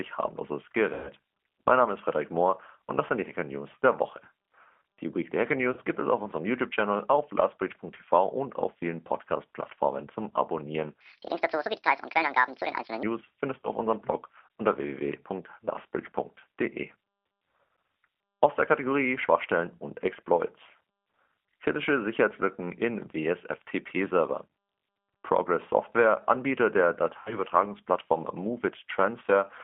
harmloses Gerät. Mein Name ist Frederik Mohr und das sind die Hacker News der Woche. Die Weekly Hacker News gibt es auf unserem YouTube-Channel, auf lastbridge.tv und auf vielen Podcast-Plattformen zum Abonnieren. Die Links dazu sowie Details und Quellenangaben zu den einzelnen News findest auf unserem Blog unter www.lastbridge.de. Aus der Kategorie Schwachstellen und Exploits. Kritische Sicherheitslücken in WSFTP-Server. Progress Software, Anbieter der Dateiübertragungsplattform MoveIt Transfer,